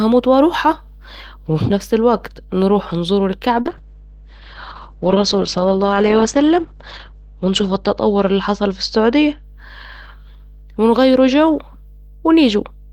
هموت وأروحها! وفي نفس الوقت نروح نزور الكعبة والرسول صلى الله عليه وسلم، ونشوف التطوّر اللي حاصل في السعودية ، ونغيّر جو... ونيجوا! 😍🌍🕋